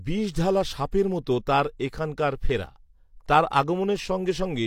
বিষঢালা সাপের মতো তার এখনকার ফেরা। তার আগমনের সঙ্গে সঙ্গেই